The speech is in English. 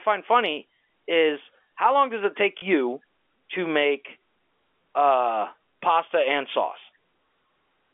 find funny is how long does it take you to make uh, pasta and sauce?